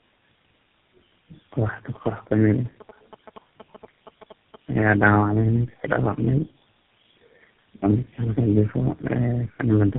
kooxda koox kamit aah Aya dawacmay, midka dawacmay ee midkajifo